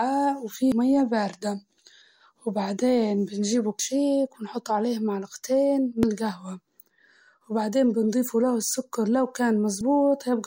وعاء وفيه مية باردة، وبعدين بنجيبوا كاشيك ونحطه عليه ملعقتين من القهوة وبعدين بنضيفله السكر لو كان مزبوط يبقى